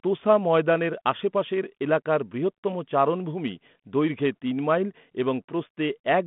তোসা ময়দানের আশেপাশের এলাকার বৃহত্তম চারণভূমি, দৈর্ঘ্যে তিন মাইল এবং প্রস্থে এক